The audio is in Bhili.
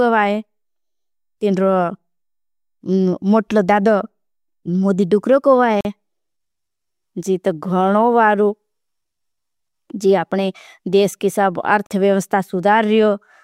कोई है तीनरो मोटलो दादो। मोधी दुखरो कोई है जी तो गणो वारू जी आपने देश की। सब आर्थ वेवस्ता सुदार रियो